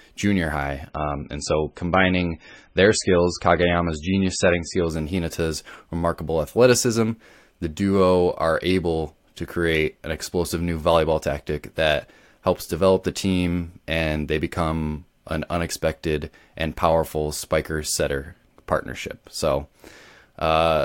junior high. Um, and so combining their skills, Kageyama's genius setting skills and Hinata's remarkable athleticism, the duo are able to create an explosive new volleyball tactic that helps develop the team and they become an unexpected and powerful spiker setter partnership. So uh,